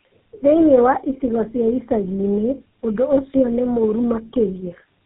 Thĩinĩ wa icigo cia ĩcagi-inĩ, ũndũ ũcio nĩ mũũru makĩria